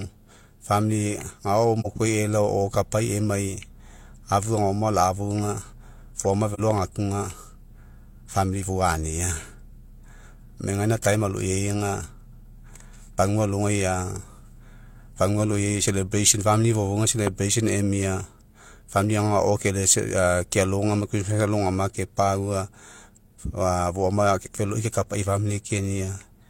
agao mokuai elao okapai emai, afu agama, ala'afou ga, foama velo, agakuga aloiaiga, pagua alogai a, pagua oloiai fifouga emia. agao kealogama alogama kepa'aua foama veloi kekapa familiai keania,